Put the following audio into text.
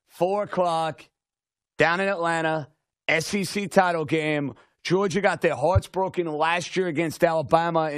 4 o'clock down in Atlanta. SEC title game. Georgia got their hearts broken last year against Alabama in